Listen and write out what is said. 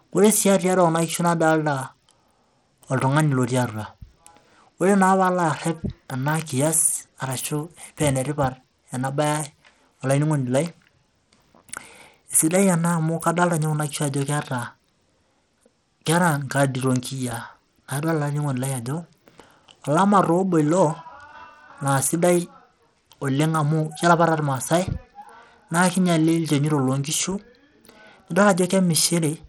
nadolita oltungani lotii atua ore naa palo arep enakias paa enetipat olaininingoni lai na sidai amu adolita kuna kishu ajo eeta enkadi tonkiyia nadolita olama amu ore apa tormasaai na idol ajo kemishiri